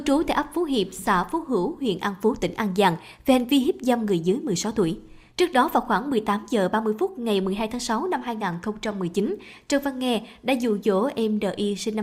trú tại ấp Phú Hiệp, xã Phú Hữu, huyện An Phú, tỉnh An Giang về hành vi hiếp dâm người dưới 16 tuổi. Trước đó vào khoảng 18 giờ 30 phút ngày 12 tháng 6 năm 2019, Trần Văn Nghe đã dụ dỗ em Y sinh năm